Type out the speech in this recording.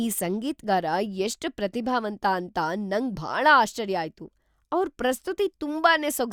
ಈ ಸಂಗೀತ್‌ಗಾರ ಎಷ್ಟ್ ಪ್ರತಿಭಾವಂತ ಅಂತ ನಂಗ್ ಭಾಳ ಆಶ್ಚರ್ಯ ಆಯ್ತು. ಅವ್ರ್‌ ಪ್ರಸ್ತುತಿ ತುಂಬಾನೇ